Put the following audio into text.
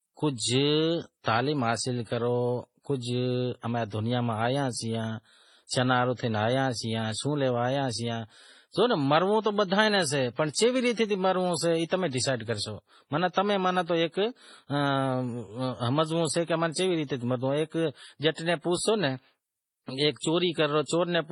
کجھ تعلیم حاصل کرو کجھ امیں دنیا میں آیاسیاں، چینا ہاروں آیاسیاں شوں لے آوا سیاں، شوں کہ مرنڑو تو بدہاں ناں سے پنڑ کیوی ریت مرنڑو سے ای تمیں ڈیسائیڈ کرنڑو سے ماناں تمیں ماناں ایک ہمزنڑو سے کہ امیں کیوی ریت مرنڑو سے، ایک جٹ نیں پوسسو کہ ایک چوری کرے چور نیں